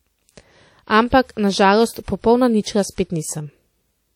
Ampak, na žalost, popolna ničla spet nisem.